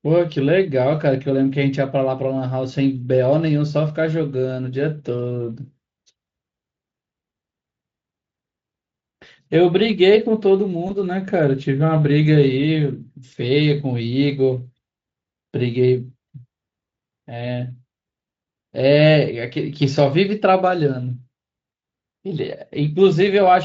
Pô, que legal, cara, que eu lembro que a gente ia pra lá pra Lan House sem BO nenhum, só ficar jogando o dia todo. Eu briguei com todo mundo, né, cara? Eu tive uma briga aí feia com o Igor. Briguei, é, é, aquele que só vive trabalhando. Ele- Inclusive, eu acho